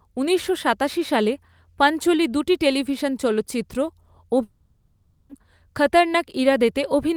ঊনিশশো সাতাশি সালে, পাঞ্চোলি দুটি টেলিভিশন চলচ্চিত্র, খতরনাক ইরাদেতে অভিনয়